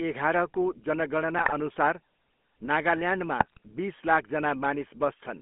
एघारको जनगणनाअनुसार नागाल्यान्डमा बिस लाखजना मानिस बस्छन्।